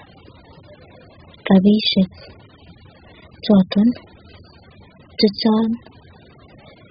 rapishek choton chechang